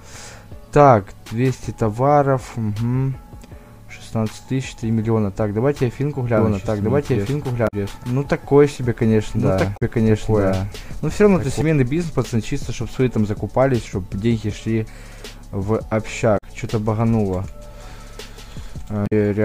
Так, 200 товаров. Угу. 16 тысяч, 3 миллиона. Так, давайте я финку гляну, чисто мне интересно. Ну, такое себе, конечно, да. Такое. Но ну, все равно это семейный бизнес, пацаны, чисто, чтобы свои там закупались, чтобы деньги шли в общак. Что-то багануло. А, тебе